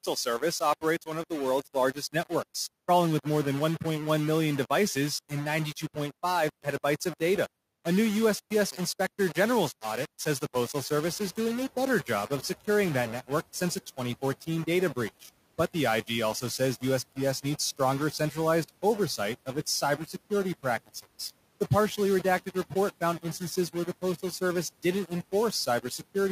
Service operates one of the world's largest networks, crawling with more than 1.1 million devices and 92.5 petabytes of data. A new USPS Inspector General's audit says the Postal Service is doing a better job of securing that network since a 2014 data breach. But the IG also says USPS needs stronger centralized oversight of its cybersecurity practices. The partially redacted report found instances where the Postal Service didn't enforce cybersecurity